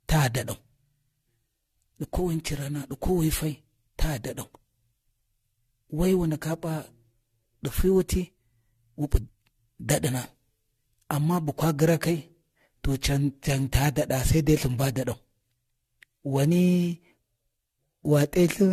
ta daɗau, ɗi ko wuni cirana ɗi kowuyi fai ta daɗau, wai wu ndaka p’a ɗi fi wuti wu P’u daɗina, amma bu kwa gyirakai to can ta daɗaa sai dai lthin ba daɗau, wani wa t’ai lthin